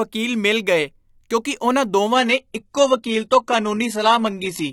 ਵਕੀਲ ਮਿਲ ਗਏ ਕਿਉਂਕਿ ਉਨ੍ਹਾਂ ਦੋਵਾਂ ਨੇ ਇੱਕੋ ਵਕੀਲ ਤੋਂ ਕਾਨੂੰਨੀ ਸਲਾਹ ਮੰਗੀ ਸੀ।